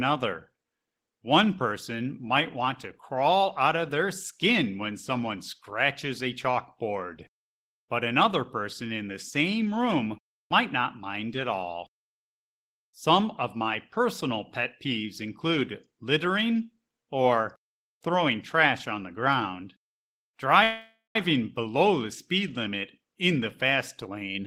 another. One person might want to crawl out of their skin when someone scratches a chalkboard, but another person in the same room might not mind at all. Some of my personal pet peeves include littering or throwing trash on the ground, driving below the speed limit in the fast lane,